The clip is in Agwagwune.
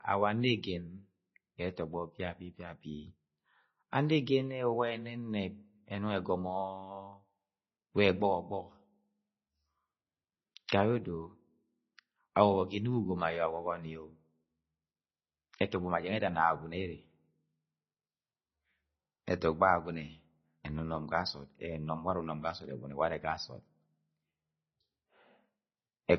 Awa anegen ga etogbo biabi, biabi, anegen ewawa ẹnẹnẹp ẹnọng ẹgọmọọ wẹ gbọgọ-gbọgọ gayẹodo awọbọ ga inuk ugom ayọ awọbọ ni oh, etọgbọ majẹng yẹ ẹda na Agwagune ere, ẹtọgbọ Agwagunẹ enọnọm ga sọọd, ẹnọm warẹ unọm ga sọọd ẹwuni ware ga sọọd.